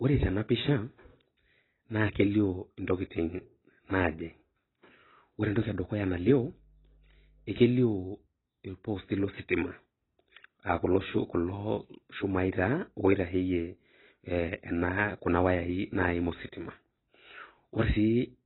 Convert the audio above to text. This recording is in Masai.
Ore tena pisha naa kelio intokitin naaje, ore entoki edukuya nalioo ekelioo ilpostii lositima aa kulo shumai taa oitasheyie enaa, kuna wayai naim ositima. Ore sii